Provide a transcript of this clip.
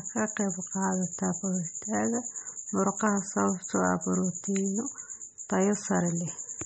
ka qaybqaadataa koritaanka murqaha sababtoo ah borotiinno tayo sare leh.